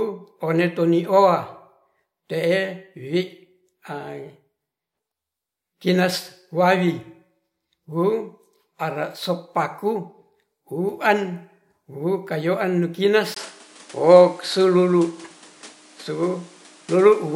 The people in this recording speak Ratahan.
wuu one tonioa te'e wii kinas wawi wuu are sop paku wu'uan wukayoan nu kinas woo sururu su ruru wu